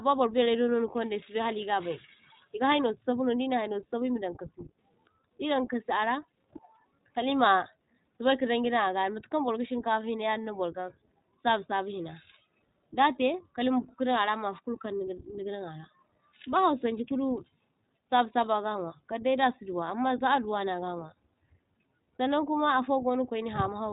ba burbairay do no nikwaŋdai e sibai hala e gabai, e ga hayono sasabuno dina sasabu e madaŋ kasi, didaŋ kasi ara kalmia sobaika daŋ gidaŋ ara matakaŋ burga shiŋkafa hina yadinno burga sabusabu hina, datai kala ma kudadaŋ ara mafa kulu kaŋ niga nigadan ara, ba hausanchai kadu sabusabu aga nwa kaddai dasu duwa amma za aduwano aga nwa. Sannaŋ kuma afo gono ha’ma